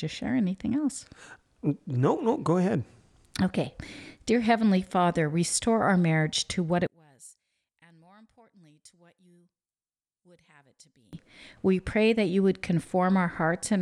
to share anything else. No, no, go ahead. Okay. Dear Heavenly Father, restore our marriage to what it was, and more importantly, to what you would have it to be. We pray that you would conform our hearts and